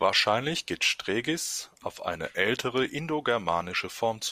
Wahrscheinlich geht "Striegis" auf eine ältere indogermanische Form